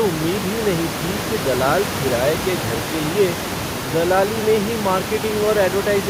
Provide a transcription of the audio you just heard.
उम्मीद ही नहीं थी कि दलाल किराये के घर के लिए दलाली में ही मार्केटिंग और ऐडवर्टाइज़िंग